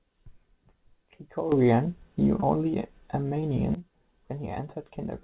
Krikorian knew only Armenian when he entered kindergarten.